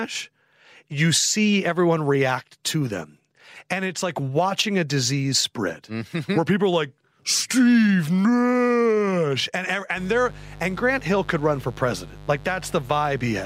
Nash, you see everyone react to them. And it's like watching a disease spread mm-hmm. where people are like, Steve Nash, and and there and Grant Hill could run for president. Like that's the vibe he